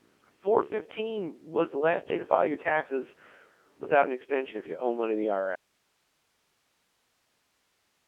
415 was the last day to file your taxes without an extension if you owe money to the IRS. butt